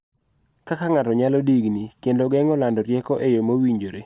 Kaka ng�ato nyalo digni kendo geng�o lando rieko e yoo mowinjore.